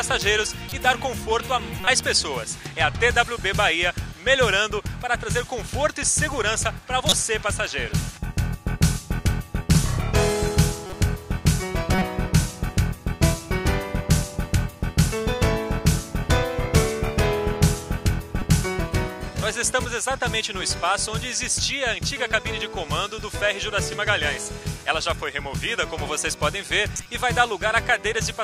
passageiros e dar conforto a mais pessoas. É a TWB Bahia melhorando para trazer conforto e segurança para você, passageiro. Nós estamos exatamente no espaço onde existia a antiga cabine de comando do ferry Juraci Magalhães. Ela já foi removida, como vocês podem ver, e vai dar lugar a cadeiras de